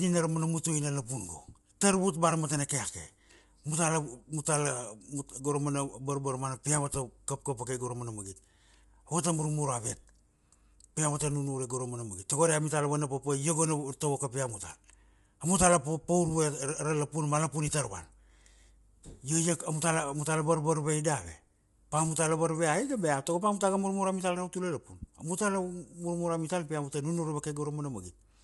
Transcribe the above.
nina ra mana mutuaina na lapun go, tar vut ba ra matana keake, go ra mana bar barmana pi ava ta kapkap vake go ra mana magit, ava ta murmur avet, pi ava ta nunure go ra mana magit, tago ari amita la vana papa, ia go na tovo kapi amutal, amutal la paur vue ra, ra lapun ma a lapun i tar vana. amutal la var varveai dave, pa amutal la varveai ga bea tago pa amuta ga murmur amital ra utul lapun, amutal la murmur amital pi amuta la nunure vake go ra mana magit.